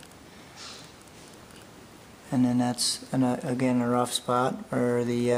And then that's, an, uh, again, a rough spot where the uh,